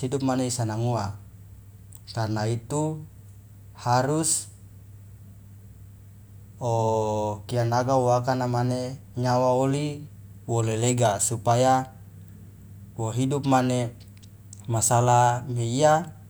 hidup mane isanang uwa karna itu harus okia naga wo akana mane nyawa oli wo lelega supaya wo hidu mane masalah meiya